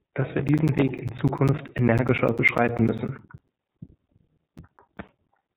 dass wir diesen Weg in Zukunft energischer beschreiten müssen.